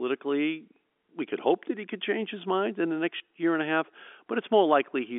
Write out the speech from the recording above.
politically, we could hope that he could change his mind in the next year and a half, but it's more likely he's